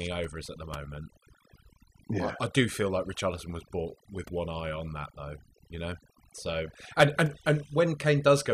over us at the moment. Yeah. I, I do feel like Richarlison was bought with one eye on that, though, you know? So, and, and, and when Kane does go,